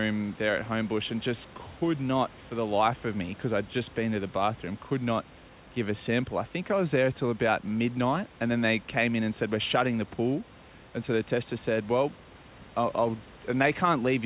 room there at Homebush, and just could not for the life of me, because I'd just been to the bathroom, could not give a sample. I think I was there till about midnight, and then they came in and said, We're shutting the pool. And so the tester said, Well, I'll, I'll and they can't leave